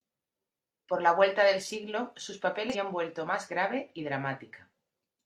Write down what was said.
Por la vuelta del siglo, sus papeles habían vuelto más grave y dramática.